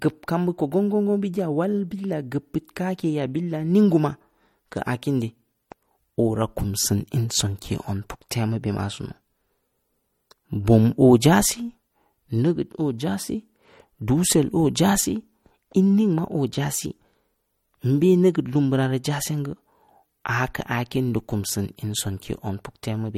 Geub kambeud ko gong-gong-gong. m bit yaa walbil yaa, geub beud kakeh, bil yaa ninggumaa, keu aah kiin dii, oo raa kum seun in sonke zong puktemu beh maa sunu, bum oo jaa sii, neugeud oo jaa sii, duusel oo jaa sii, in ning maa oo jaa sii, nbeh neugeud lum beuraa rii jaa sen geu, aah keu aah kin dii kum seun in sonke kumke zong puktemu